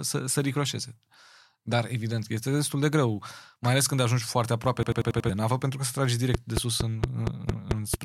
să, să ricroșeze. Dar, evident, este destul de greu, mai ales când ajungi foarte aproape de navă, pentru că se trage direct de sus în, în,